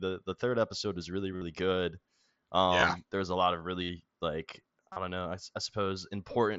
the the third episode is really, really good. Um, yeah. there's a lot of really like, I don't know, I, I suppose important